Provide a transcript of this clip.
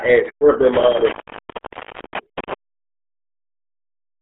I add shrimp in